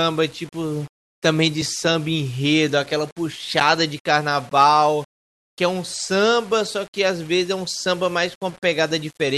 tipo, também de samba enredo, aquela puxada de carnaval, que é um samba, só que às vezes é um samba mais com uma pegada